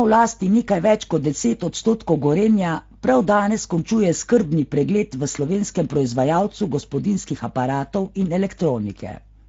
v lasti nekaj več kot deset odstotkov Gorenja, prav danes končuje skrbni pregled v slovenskem proizvajalcu gospodinjskih aparatov in elektronike.